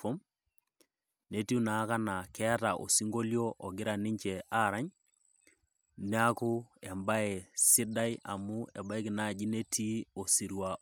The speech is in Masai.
netiu naa kanaa keeta osinkolio ogira ninche aarany neaku embaye sidai amu ebaiki naji netii osirua